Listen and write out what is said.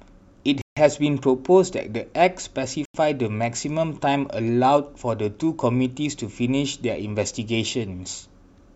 it has been proposed that the Act specify the maximum time allowed for the two committees to finish their investigations